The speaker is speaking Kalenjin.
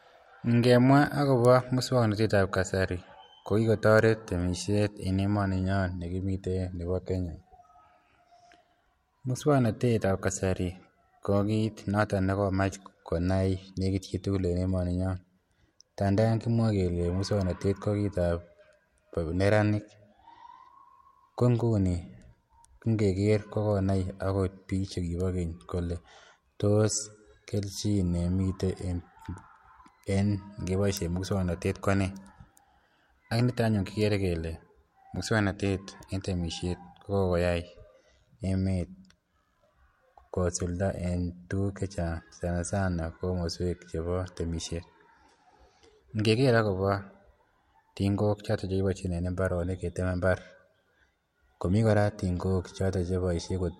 ngemwaa agobo muswoknotet ab kasari kokigotoret temishet en emoninyoon negimiten nebo kenya, muswoknotet ab kasari ko kiit noton negomach konai negiit chitugul en emoni nyoon, ngandan kimwoe kele muswoknotete ko kitaab neraniik ko nguni ingeer kogonai agot biik chegibo keny kole tos kelchin nemiten en ningeboishen muswoknotet ko nee, ak niton anyuun kegere kele muswoknotet en temishet kokogoyai emet kosulda en tuguuk chechang sanasana komosweek chebo temishet, ngegeer agobo tingook choton chekiboishen en imbaronik keteme imbaar komii koraa tingook cheboishe